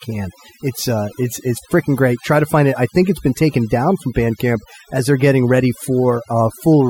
can. It's uh, it's it's freaking great. Try to find it. I think it's been taken down from Bandcamp as they're getting ready for a full